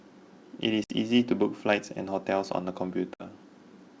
it is easy to book flights and hotels on the computer